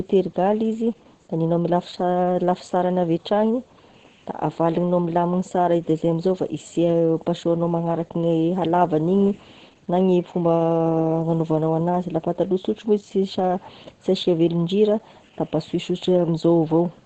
terigaly izy da haninao ame ame lafisa- lafisarany, da avaloninao milaminy sara, de zay amin'izay vao hise- pasoanao magnaraky gne alavagny igny, na gne fomba ananovanao anazy, laha pataloa sotra moa izy sy sa sy asia velondrira da pasoy sotra amin'izao avao,